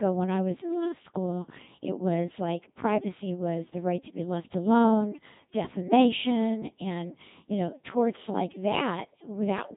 ago when I was in law school, it was like privacy was the right to be left alone, defamation, and you know, torts like that. That